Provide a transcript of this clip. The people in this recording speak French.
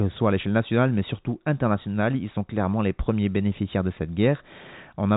que ce soit à l'échelle nationale mais surtout internationale. Ils sont clairement les premiers bénéficiaires de cette guerre. En